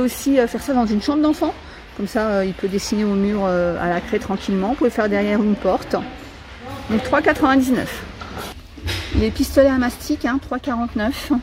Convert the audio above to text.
aussi faire ça dans une chambre d'enfant. Comme ça, euh, il peut dessiner au mur euh, à la craie tranquillement. Vous pouvez faire derrière une porte. Donc 3,99. Les pistolets à mastic, 3,49€. Hein, 3,49.